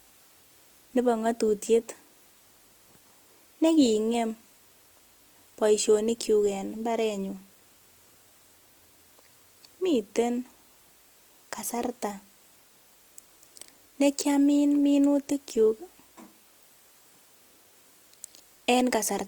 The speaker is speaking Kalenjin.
nebo ng'atutiet neging'em boisionikyuk en mbarenyun, miten kasarta nekiamin minutikyuk en kasarta